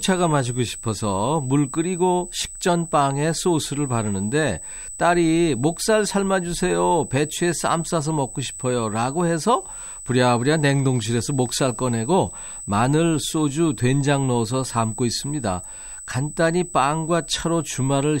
홍차가 마시고 싶어서 물 끓이고 식전 빵에 소스를 바르는데 딸이 목살 삶아주세요. 배추에 쌈 싸서 먹고 싶어요. 라고 해서 부랴부랴 냉동실에서 목살 꺼내고 마늘, 소주, 된장 넣어서 삶고 있습니다. 간단히 빵과 차로 주말을